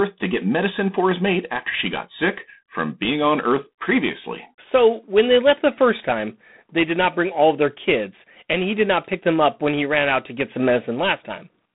Earth to get medicine for his mate after she got sick, from being on Earth previously. So, when they left the first time, they did not bring all of their kids, and he did not pick them up when he ran out to get some medicine last time.